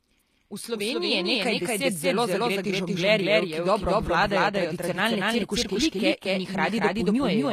V Sloveniji je nekaj deset zelo zagretih žonglerjev, ki dobro obvladajo tradicionalne cirkuške like in jih radi dopolnjujejo,